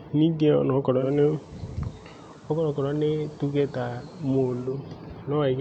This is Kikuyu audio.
ningi onokrwo nĩ, onokrwo nĩ tuge ta mũndũ noaige